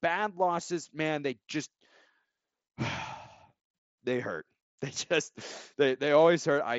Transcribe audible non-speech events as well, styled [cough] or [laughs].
bad losses, man, they just [sighs] they hurt. [laughs] They just they they always hurt. I